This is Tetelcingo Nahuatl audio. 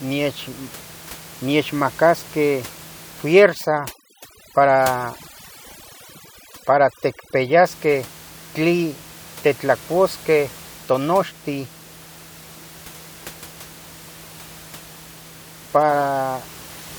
niechmacasqueh fierza para tecpiyasqueh tlin titlucosqueh tonochtin para